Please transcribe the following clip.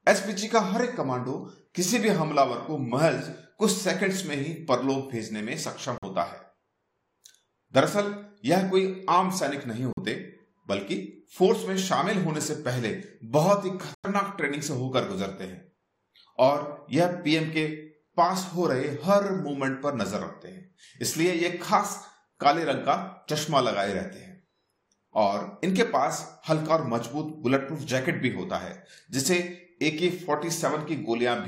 SPG का हर एक कमांडो किसी भी हमलावर को महज कुछ सेकंड्स में ही परलोक भेजने में सक्षम होता है दरअसल यह कोई आम सैनिक नहीं होते बल्कि फोर्स में शामिल होने से पहले बहुत ही खतरनाक ट्रेनिंग से होकर गुजरते हैं और यह पीएम के पास हो रहे हर मूवमेंट पर नजर रखते हैं इसलिए यह खास काले रंग का चश्मा लगाए रहते हैं और इनके पास हल्का और मजबूत बुलेट प्रूफ जैकेट भी होता है जिसे ए के फोर्टी सेवन की गोलियां